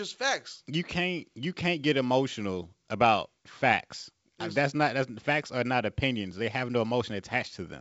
just facts. You can't you can't get emotional about facts. It's, that's not that's facts are not opinions. They have no emotion attached to them.